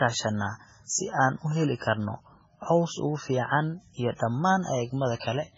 kaashanaa si aan u heli karno caws ugu fiican iyo dhammaan eegmada kale,